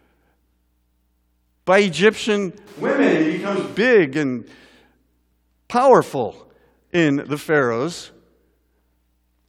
by Egyptian women, and he becomes big and powerful in the Pharaoh's